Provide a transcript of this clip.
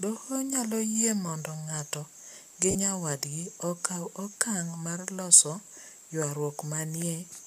doho nyalo yie mondo ng'ato gi nyawadgi okaw okang' mar loso ywaruok manie